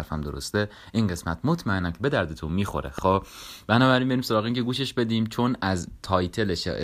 حرفم درسته این قسمت مطمئنم که به دردتون میخوره خب بنابراین بریم سراغ اینکه گوشش بدیم چون از تایتلش